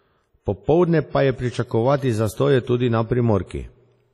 Popoldne pa je pričakovati zastoje tudi na primorki.